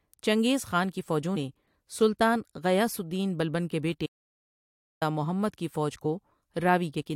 چنگیز خان کی فوجوں نے سلطان غیاث الدین بلبن کے بیٹے محمد کی فوج کو راوی کے